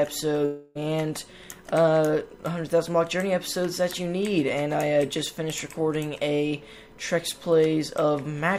episodes and uh, 100,000 Block Journey episodes that you need. And I uh, just finished recording a Trex Plays of